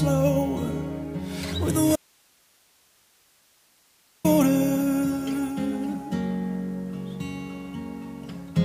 slower with the weight